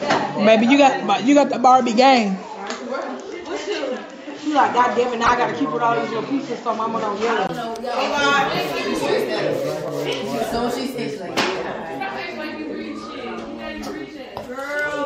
Maybe you got you got the Barbie game. She like, God damn it, now I gotta keep with all these little pieces so mama don't yell. I do So she she's like,